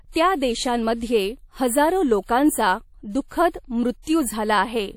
त्या देशांमध्ये हजारो लोकांचा दुखःद मृत्यू झाला आहे.